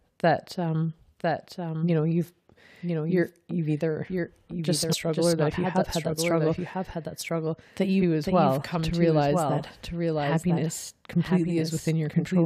that um you know you've you're you've either just struggle or that if you have had that struggle that you've to as well to realize that happiness completely is within your control